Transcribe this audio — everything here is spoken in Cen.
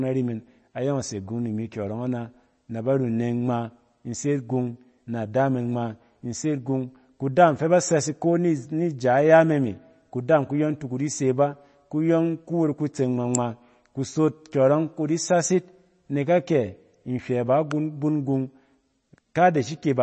nari min, ayↄng ase gung ni mi kyↄrↄng ana na ba running ngma. In set gung na ada min ngma in set gung. kudɛɛm fɛ ba sɛs iko nizni jay a meme, kudaam kuyↄng ti kudi se ba kuyↄng ku wɛt ku tseng ngma-ngma. Kusot kyↄrↄng ku di sas yit, nek akyɛ? Nhywɛ ba gun-bun gung ka da shike ba